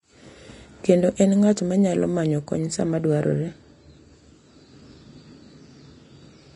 Kendo en ng’at ma nyalo manyo kony sama dwarore.